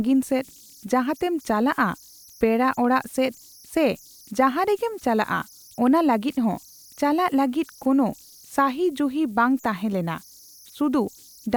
ᱥᱟᱺᱜᱤᱧ ᱥᱮᱫ ᱡᱟᱦᱟᱸᱛᱮᱢ ᱪᱟᱞᱟᱜᱼᱟ ᱯᱮᱲᱟ ᱚᱲᱟᱜ ᱥᱮᱫ ᱥᱮ ᱡᱟᱦᱟᱸ ᱨᱮᱜᱮᱢ ᱪᱟᱞᱟᱜᱼᱟ ᱚᱱᱟ ᱞᱟᱹᱜᱤᱫ ᱦᱚᱸ ᱪᱟᱞᱟᱜ ᱞᱟᱹᱜᱤᱫ ᱠᱳᱱᱳ ᱥᱟᱦᱤ ᱡᱩᱦᱤ ᱵᱟᱝ ᱛᱟᱦᱮᱸ ᱞᱮᱱᱟ, ᱥᱩᱫᱩ